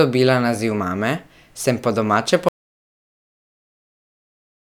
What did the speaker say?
dobila naziv mame, sem, po domače